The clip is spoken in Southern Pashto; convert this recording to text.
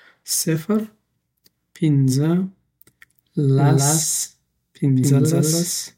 صفر پنځه لس پنځه لس